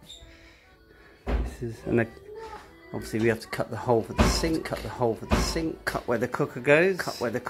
this is, and obviously we have to cut the hole for the sink, cut where the cooker goes.